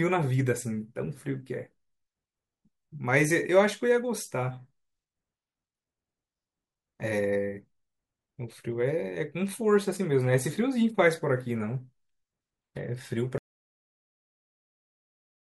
viu na vida, assim, tão frio que é. Mas e- eu acho que eu ia gostar. É, O frio é, é com força assim mesmo, né? Esse friozinho que faz por aqui, não. É frio pra,